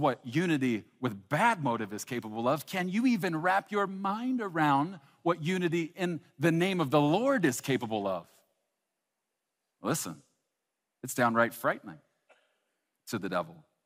what unity with bad motive is capable of, can you even wrap your mind around what unity in the name of the Lord is capable of? Listen, it's downright frightening to the devil.